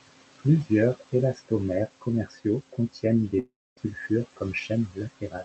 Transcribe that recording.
Plusieurs élastomères commerciaux contiennent des polysulfures comme chaînes latérales.